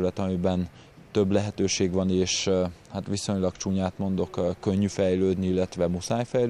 amiben több lehetőség van, és hát viszonylag csúnyát mondok, könnyű fejlődni, illetve muszáj fejlődni